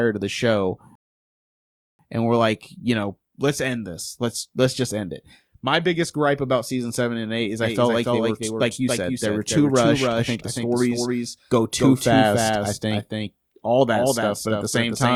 of the show and were like, you know, let's end this. Let's let's just end it. My biggest gripe about season seven and eight is I felt like they were t- like you said they were too rushed. I think the stories go too fast. I think all that stuff, but at the same